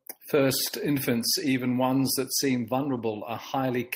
First, infants, even ones that seem vulnerable, are highly